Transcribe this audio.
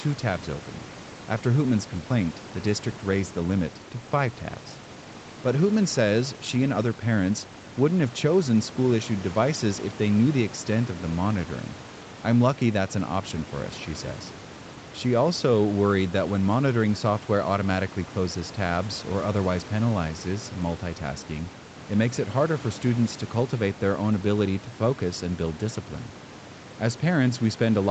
two tabs open. After Hootman's complaint, the district raised the limit to five tabs. But Hootman says she and other parents wouldn't have chosen school issued devices if they knew the extent of the monitoring. I'm lucky that's an option for us, she says. She also worried that when monitoring software automatically closes tabs or otherwise penalizes multitasking, it makes it harder for students to cultivate their own ability to focus and build discipline. As parents, we spend a